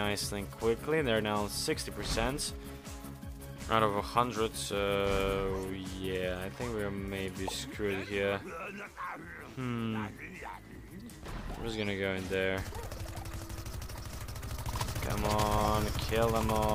nicely and quickly. They're now 60%. Out of a hundred, so yeah, I think we're maybe screwed here. Hmm. I'm just gonna go in there. Come on, kill them